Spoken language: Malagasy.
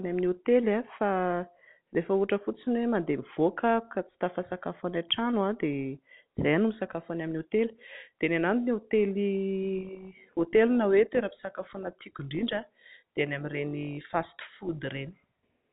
any amin'ny hotely fa rehefa ohatra fotsiny hoe mandeha mivoaka aho ka tsy tafasakafo any an-trano dia izay aho no misakafo any amin'ny hotely. Dia ny ahy ny hotely na toeram-pisakafoanana tiako indrindra dia eny amin'ireny fast food ireny